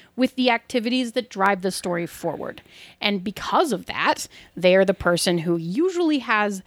with the activities that drive the story forward and because of that they are the person who usually has